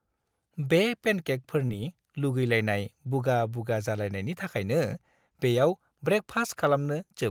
बे पेनकेकफोरनि लुगैलायनाय बुगा-बुगा जालायनायनि थाखायनो बेयाव ब्रेकफास्ट खालामनो